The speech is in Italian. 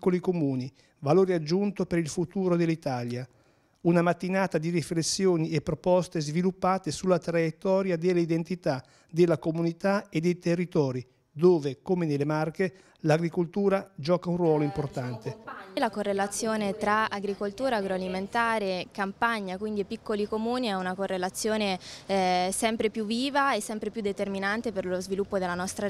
comuni, valore aggiunto per il futuro dell'Italia. Una mattinata di riflessioni e proposte sviluppate sulla traiettoria delle identità, della comunità e dei territori, dove, come nelle Marche, l'agricoltura gioca un ruolo importante. La correlazione tra agricoltura agroalimentare, campagna, quindi piccoli comuni, è una correlazione eh, sempre più viva e sempre più determinante per lo sviluppo della nostra